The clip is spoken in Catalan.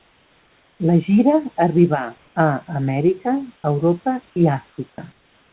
La gira arribà a Amèrica, Europa i Àfrica.